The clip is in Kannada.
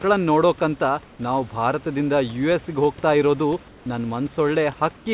ಮಕ್ಳನ್ ನೋಡೋಕ್ಕಂತ ನಾವ್ ಭಾರತ್ದಿಂದ ಯು.ಎಸ್.ಗೆ ಹೋಗ್ತಾ ಇರೋದು ನನ್ ಮನ್ಸೊಳ್ಳೆ ಹಕ್ಕಿ